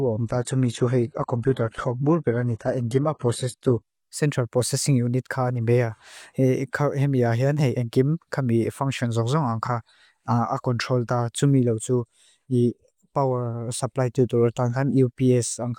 ang ta tumi su hi, a komputer thok mur pera ni ta ingim a process tu, central processing unit ka ni mea. Hemi ahen hi ingim kami function zozon ang ka, a control ta tumi lo su, i power supply tu duro tangan UPS ang